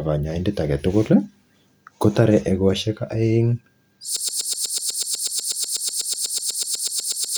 konyoindet agetukul kotoret egoshelk oeng